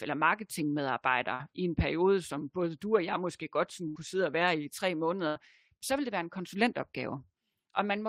eller marketingmedarbejder i en periode, som både du og jeg måske godt sådan kunne sidde og være i tre måneder, så vil det være en konsulentopgave. Og man må